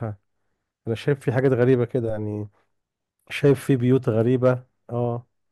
انا شايف فيه حاجات غريبه كده يعني شايف فيه بيوت غريبه اه